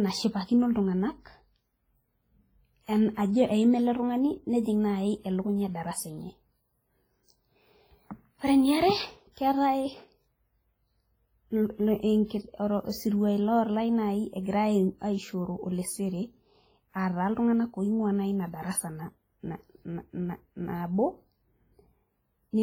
nashipakino iltung'anak ajo eima eletung'ani nejing' naaji elukunya edarasa enye , ore eniare naa keetae isiruaai lootai naaji egirai aisho olesere, aataa iltung'anak oing'uaa naaji ina darasa